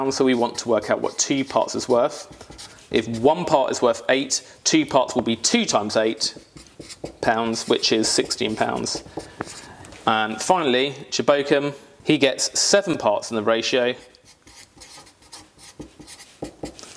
So we want to work out what two parts is worth. If one part is worth eight, two parts will be two times eight pounds, which is 16 pounds. And finally, Chibokum he gets seven parts in the ratio,